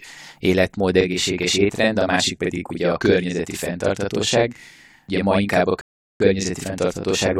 életmód, egészséges étrend, a másik pedig ugye a környezeti fenntarthatóság. Ugye ma inkább a környezeti fenntarthatóságról